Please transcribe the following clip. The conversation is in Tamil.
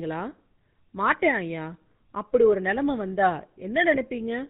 மாட்டேன் ஐயா அப்படி ஒரு நிலமை வந்தா என்ன நினைப்பீங்க